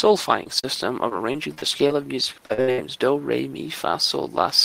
Solfaing system of arranging the scale of music by the names do, re, mi, fa, sol, la,